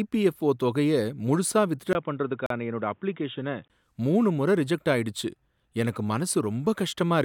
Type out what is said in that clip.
EPFO தொகைய முழுசா withdraw பண்றதுக்கான என்னோட அப்ளிகேஷன மூனு முறை ரிஜக்ட் ஆயிடுச்சு எனக்கு மனசு ரொம்ப கஷ்டமா